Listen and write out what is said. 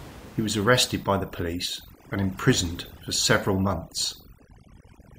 He was arrested by police and imprisoned for several months.